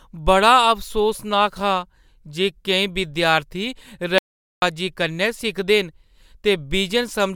बड़ा अफसोसनाक हा जे केईं विद्यार्थी रट्टेबाजी कन्नै सिखदे न ते बिजन समझे